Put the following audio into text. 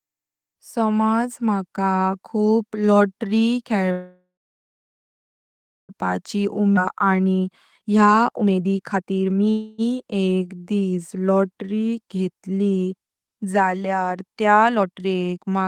समज मका खुर्पा लॉटरी खेळपाची उमेद आनी या उमेदी खातीर मी एक दिस लॉटरी घेतली। जाल्यार त्यात लॉटरीक